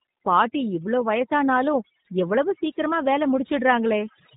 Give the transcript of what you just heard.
பாட்டி இவ்ளோ வயசானாலும் எவ்வளவு சீக்கிரமா வேலை முடிச்சுடுறாங்களே!